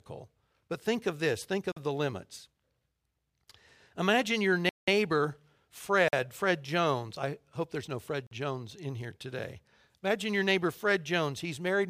But think of this think of the limits. Imagine your neighbor, Fred, Fred Jones. I hope there's no Fred Jones in here today. Imagine your neighbor, Fred Jones. He's married and